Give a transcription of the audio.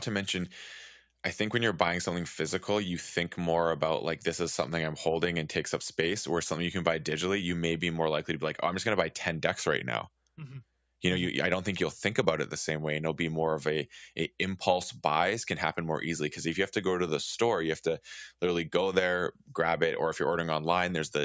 to mention I think when you're buying something physical, you think more about like this is something I'm holding and takes up space, or something you can buy digitally. You may be more likely to be like, oh, I'm just going to buy ten decks right now. Mm-hmm. You know, you, mm-hmm. I don't think you'll think about it the same way, and it'll be more of a, a impulse buys can happen more easily because if you have to go to the store, you have to literally go there, grab it, or if you're ordering online, there's the